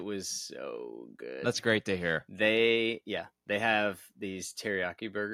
was so good. That's great to hear. They yeah, they have these teriyaki